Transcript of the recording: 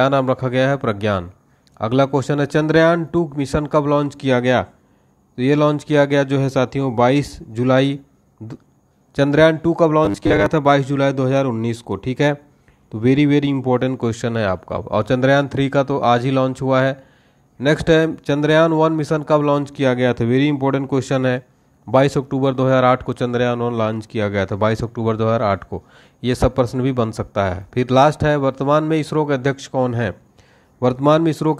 क्या नाम रखा गया है प्रज्ञान अगला क्वेश्चन है चंद्रयान टू मिशन कब लॉन्च किया गया तो ये लॉन्च किया गया जो है साथियों 22 जुलाई चंद्रयान टू कब लॉन्च किया गया था 22 जुलाई 2019 को ठीक है तो वेरी वेरी इंपॉर्टेंट क्वेश्चन है आपका और चंद्रयान थ्री का तो आज ही लॉन्च हुआ है नेक्स्ट है चंद्रयान वन मिशन कब लॉन्च किया गया था वेरी इंपॉर्टेंट क्वेश्चन है 22 अक्टूबर 2008 को चंद्रयान वन लॉन्च किया गया था 22 अक्टूबर 2008 को ये सब प्रश्न भी बन सकता है फिर लास्ट है वर्तमान में इसरो के अध्यक्ष कौन है वर्तमान में इसरो